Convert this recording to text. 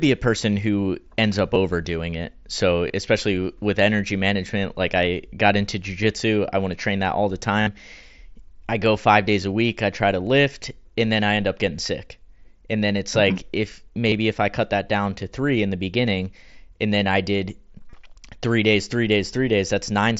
be a person who ends up overdoing it. So, especially with energy management, like I got into jujitsu, I want to train that all the time. I go five days a week, I try to lift, and then I end up getting sick. And then it's mm-hmm. like, if maybe if I cut that down to three in the beginning, and then I did three days, three days, three days. That's nine